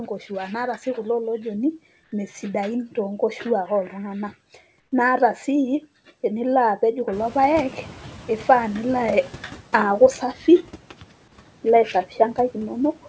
inkoishuaa. Naa ata sii tenilo apej kulo pake keifaa niaku safi nilo aisafisha inkaik inonok